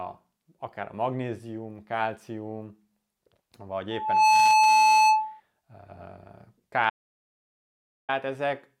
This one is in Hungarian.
a, akár a magnézium, kalcium, vagy éppen a nátrium, kálium, Tehát ezek